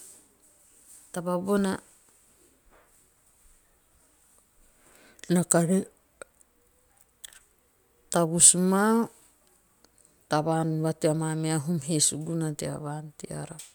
A taba bona na kare tavus maa tavaan va tea maa meha hum he noma tea maa vaan teara.